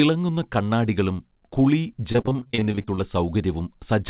തിളങ്ങുന്ന കണ്ണാടികളും കുളി ജപം എന്നിവയ്ക്കുള്ള സൗകര്യവും